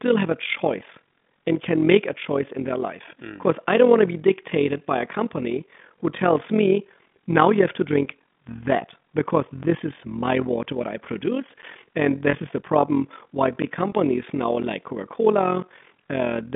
still have a choice and can make a choice in their life. Because mm. I don't want to be dictated by a company who tells me, now you have to drink that because this is my water, what I produce. And this is the problem why big companies now, like Coca Cola, uh,